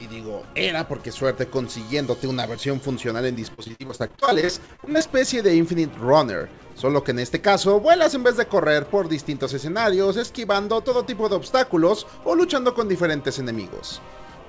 y digo era porque suerte consiguiéndote una versión funcional en dispositivos actuales, una especie de Infinite Runner, solo que en este caso vuelas en vez de correr por distintos escenarios, esquivando todo tipo de obstáculos o luchando con diferentes enemigos.